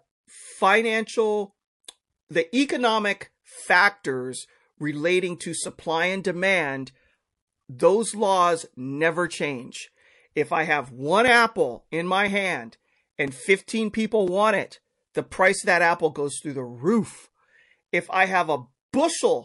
financial, the economic factors relating to supply and demand, those laws never change. If I have one apple in my hand and 15 people want it, the price of that apple goes through the roof. If I have a bushel